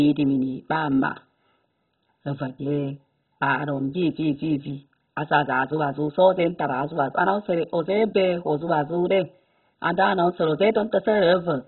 bha maa adamạ ana bha maa ava je aroong awavavi asaa zaa zu azu so zee nta ra zu azu bha noo a usere ozee bee hezuazu re, adoo anoo usere ozee doo nta saraa vaa